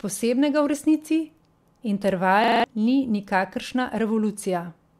posebnega v resnici, Interval ni nikakršna revolucija.